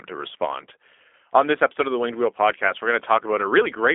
to respond. On this episode of the Winged Wheel podcast, we're going to talk about a really great